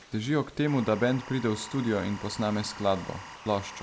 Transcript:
Težijo k temu, da bend pride v studio in posname skladbo, ploščo.